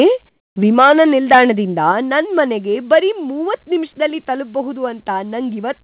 ವಿಮಾನ ನಿಲ್ದಾಣದಿಂದ ನನ್ ಮನೆಗೆ ಬರೀ ಮೂವತ್ತು ನಿಮಿಷ್ದಲ್ಲಿ ತಲುಪ್ಬಹುದು ಅಂತ ನಂಗಿವತ್ತಿನ್ವರ್ಗೂ